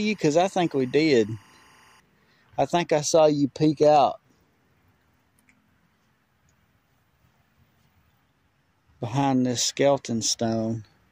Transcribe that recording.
you? Because I think we did. I think I saw you peek out. Behind this skeleton stone.